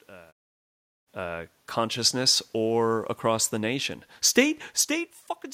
uh, uh, consciousness or across the nation. State, state, fucking